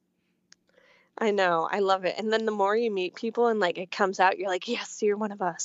I know. I love it. And then the more you meet people and like it comes out, you're like, yes, you're one of us.